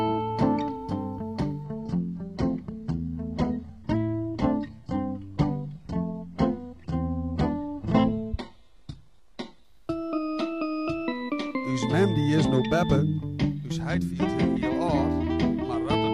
Dus mem die is no beppe, dus hij viert heel hard, Maar dat het